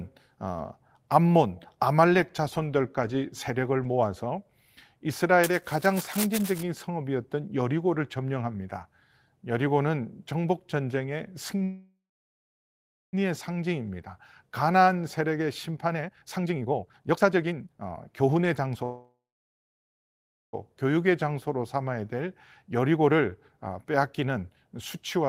어, 암몬, 아말렉 자손들까지 세력을 모아서 이스라엘의 가장 상징적인 성읍이었던 여리고를 점령합니다. 여리고는 정복 전쟁의 승리의 상징입니다. 가나 세력의 심판의 상징이고 역사적인 어, 교훈의 장소, 교육의 장소로 삼아야 될 여리고를 어, 빼앗기는 수치와